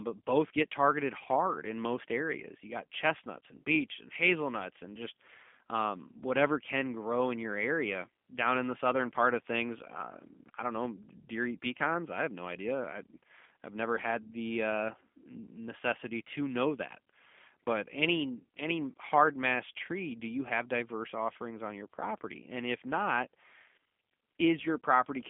but both get targeted hard in most areas. You got chestnuts and beech and hazelnuts and just um, whatever can grow in your area. Down in the southern part of things, uh, I don't know, deer eat pecans? I have no idea. I, have never had the uh, necessity to know that. But any any hard mast tree, do you have diverse offerings on your property? And if not, is your property